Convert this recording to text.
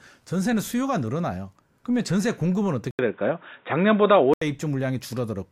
전세는 수요가 늘어나요. 그러면 전세 공급은 어떻게 될까요? 작년보다 올해 입주 물량이 줄어들었고요.